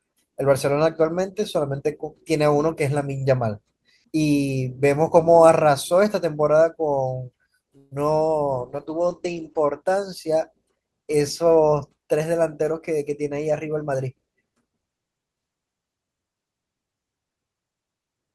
El Barcelona actualmente solamente cu- tiene a uno que es Lamine Yamal. Y vemos cómo arrasó esta temporada con... No, no tuvo de importancia esos tres delanteros que, que tiene ahí arriba el Madrid.